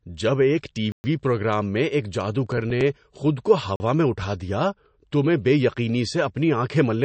جب ایک T V programme میں ایک جادوگر نے خود کو ہوا میں اٹھا دیا تو میں بے یقینی سے اپنی آنکھیں ملنے